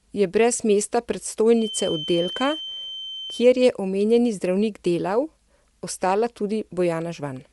je brez mesta predstojnice oddelka, kjer je omenjeni zdravnik delal, ostala tudi Bojana Žvan.